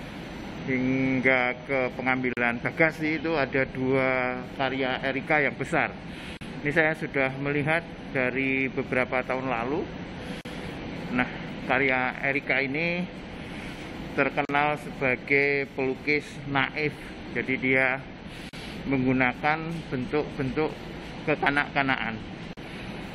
hingga ke pengambilan bagasi itu ada dua karya Erika yang besar. Ini saya sudah melihat dari beberapa tahun lalu. Nah, karya Erika ini terkenal sebagai pelukis naif jadi dia menggunakan bentuk-bentuk kekanak kanakan